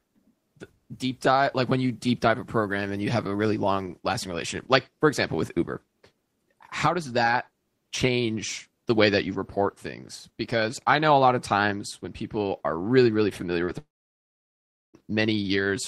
deep dive like when you deep dive a program and you have a really long lasting relationship like for example with uber how does that change the way that you report things? Because I know a lot of times when people are really, really familiar with a many years